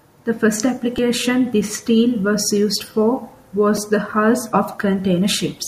The first application this steel was used for was the hulls of container ships.